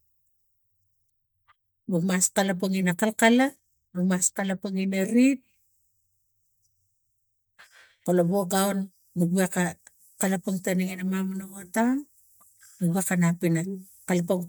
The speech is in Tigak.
nok mas kalapang ina kalkala nok mas kakpang in a rid kalapang tane na mamanomota no wogarup pina kalapang